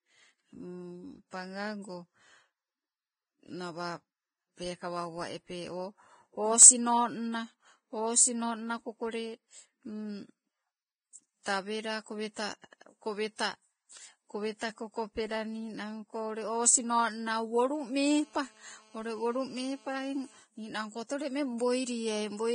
Pagago nawa, pekawa uwa epee, o osino o osinnona kokole tawe la koweta koweta. Koweta kokope ninang ule oh osinonna wolumepa oh ule wolumepa eng ninangko te ule meng boili eai